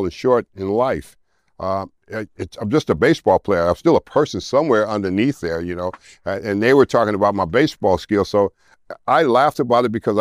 short in life. Uh, it, I'm just a baseball player. I'm still a person somewhere underneath there, you know. And they were talking about my baseball skills, so I laughed about it because